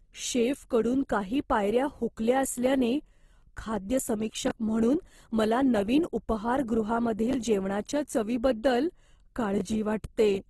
शेफकडून काही पायऱ्या हुकल्या असल्याने, खाद्य समीक्षक म्हणून मला नवीन उपाहारगृहामधील जेवणाच्या चवीबद्दल काळजी वाटते.